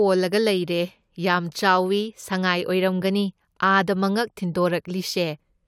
ꯀꯣꯜꯂꯒ ꯂꯩꯔꯦ, ꯌꯥꯝ ꯆꯥꯎꯢ, ꯁꯪꯉꯥꯏ ꯑꯣꯏꯔꯝꯒꯅꯤ ꯑꯥꯗ ꯃꯉꯛ ꯊꯤꯟꯗꯣꯔꯛꯂꯤꯁꯦ,